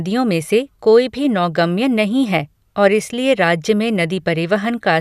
नदियों में से कोई भी नौगम्य नहीं हैं और इसलिए राज्य में नदी परिवहन का